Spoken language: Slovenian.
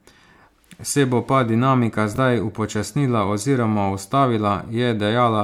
se bo pa dinamika zdaj upočasnila oziroma ustavila, je dejala